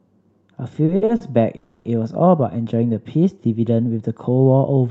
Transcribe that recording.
a few years back it was all about enjoying the peace dividend with the Cold War over